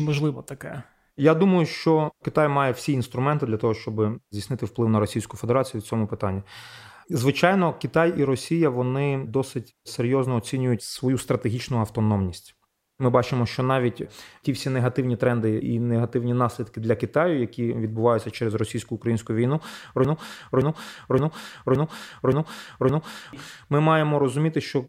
можливо таке? Я думаю, що Китай має всі інструменти для того, щоб здійснити вплив на Російську Федерацію в цьому питанні. Звичайно, Китай і Росія вони досить серйозно оцінюють свою стратегічну автономність. Ми бачимо, що навіть ті всі негативні тренди і негативні наслідки для Китаю, які відбуваються через російсько-українську війну, і ми маємо розуміти, що